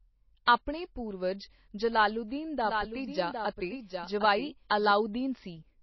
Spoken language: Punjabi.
ਆਪਣੇ ਪੂਰਵਜ ਜਲਾਲੂਦੀਨ ਦਾ ਭਤੀਜਾ ਅਤੇ ਜਵਾਈ ਅਲਾਊਦੀਨ ਸੀ।